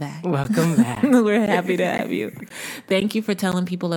back. Welcome back. We're happy to have you. Thank you for telling people